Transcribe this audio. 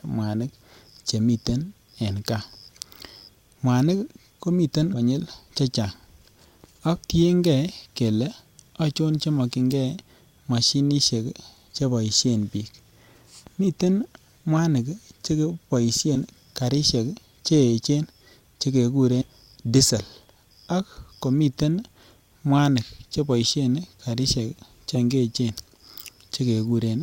mwanik Che miten en gaa mwanik komiten konyil chechang ak tienge kele achon mokyinge mashinisiek miten mwanik Che boisien karisiek Che echen Che keguren diesel ak komiten mwanik cheboisen karisiek chemengechen Che keguren